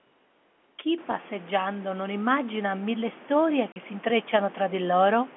Chi passeggiando non immagina mille storie che si intrecciano tra di loro?